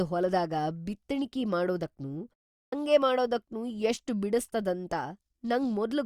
ಹೊಲದಾಗ ಬಿತ್ತಣಿಕಿ ಮಾಡದಕ್ನೂ ಹಂಗೇ ಮಾಡದಕ್ನೂ ಎಷ್ಟ್ ಬಿಡಸ್ತದಂತ ನಂಗ್ ಮೊದ್ಲ್